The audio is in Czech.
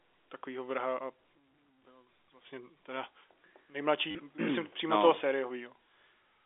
takového vraha a byl vlastně teda nejmladší, myslím, přímo no. toho sériového.